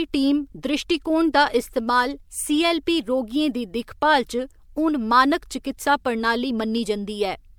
Team द्रिश्टीकोण दा इस्तेमाल सी.ऐल्ल.पी. रोगियें दी दिक्खभाल च हून मानक चकित्सा प्रणाली मन्नी जंदी ऐ।